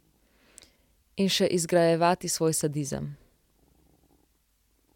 In še izgrajevati svoj sadizem.